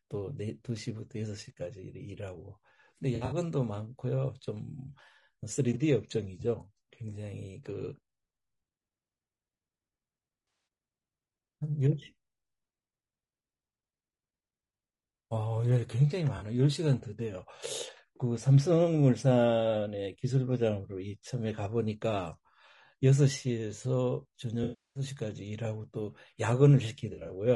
또 네, 2시부터 6시까지 일하고 근데 야근도 많고요. 좀 3D 업종이죠. 굉장히 그 어, 예, 굉장히 많아요. 10시간 더 돼요. 그 삼성물산의 기술부장으로 이참에 가보니까 6시에서 저녁 6시까지 일하고 또 야근을 시키더라고요.